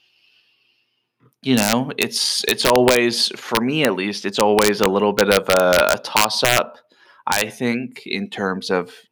you know, it's it's always for me at least, it's always a little bit of a, a toss up. I think in terms of